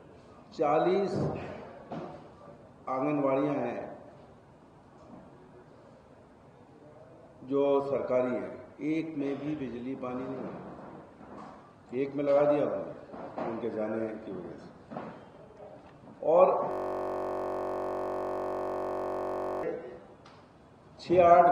40 आंगनवाड़ियां हैं जो सरकारी है एक में भी बिजली पानी नहीं है एक में लगा दिया उन्होंने उनके जाने की वजह से और छह आठ